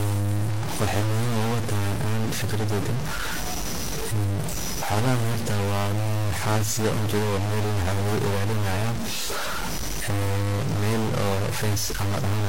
Ee waxay muhim ugutahay an fikradeyda ee xolahan horta waxa sidha ujedha wa meel lagu ilalinaya ee mel oo fense cml ahaan